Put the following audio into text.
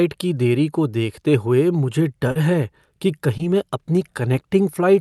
की देरी को देखते हुए मुझे डर है कि कहीं मैं अपनी कनेक्टिंग फ़्लाइट